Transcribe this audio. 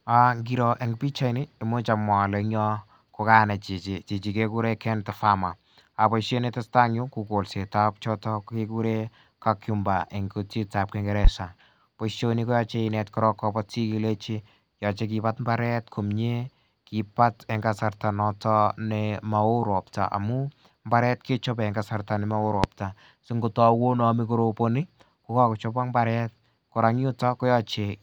Ingiroo en pichait ni, imuch amwa ale en Yoon , kekuren Ken the Farmer. Kit netesetai en yu kekuren cucumber en kutitab kingereza. boisioni koyache iNet koron kabatik ilenchi yache kobat imbaret komie, yache kibat en kasarta noton ne maoo robta amuun imbaret kechabe en kasarta nemaoo rob ta amuun imbaret kechabe en kasarta nemaoo robta singoname akorobani kokakochobok imbaret, kora en yuton koyache